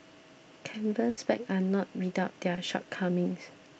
Canvas bags are not without their shortcomings